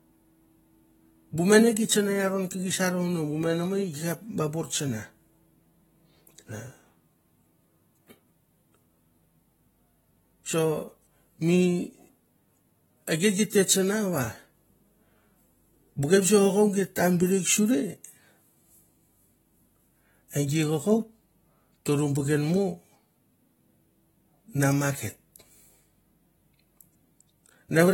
bu mene git tsana iron kik sar ba borr tsana a so mi git git tsana wa ukep sove sure e gi kokouk tu rupanken mu ra market nevere